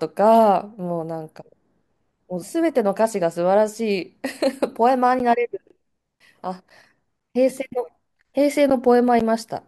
とか、もうなんか、もうすべての歌詞が素晴らしい。ポエマーになれる。あ、平成の、平成のポエマーいました。